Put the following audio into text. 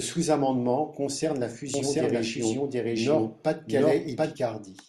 sous-amendement concerne la fusion des régions Nord-Pas-de-Calais et Picardie.